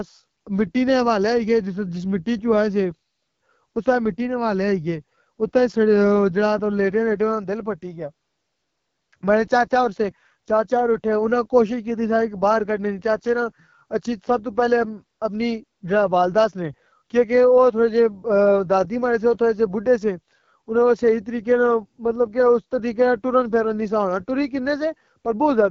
مٹی نے حوالے ہوئی گیے جس مٹی سوں آئے سے اس سا مٹی نے حوالے ہوئی گئے۔ اتھا جیڑے لیٹے لیٹے اننا نا دل بھٹی گیا۔ ماڑے چاچا ہور سے، چا چا ہور اٹھے اننا کوشش کیتی باہر کڈنی نی، چاچا نا اچھی سب سے پہلی امی جیڑی والدہ سی، کیاں کے او جیڑے دادی ماڑے سے او تھوڑے جئے بڈھے سے، اننا دہی طریقے نال ٹرن پھرن نی سی ہونا مطلب ٹرن کنے سے، پر بوؤں زیادہ